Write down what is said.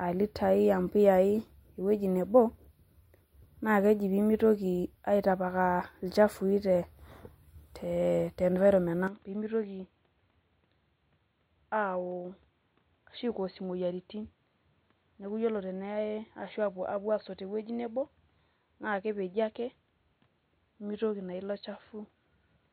alitai ampuyai ewoi nebo, naa keji pemitoki ai tapakaa ilchafui te environment ang'. Pimitoki aau ashu ai cause imoyiaritin. Neeku yiolo tenei ashu apuo asot tewueji nebo, naa kepeji ake, nimitoki naa ilo chafu